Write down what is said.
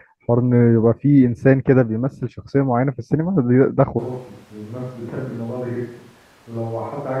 حوار ان يبقى فيه انسان كده بيمثل شخصية معينة في السينما ده, ده خرافي والناس بتحب الموضوع ده جدا ولو حد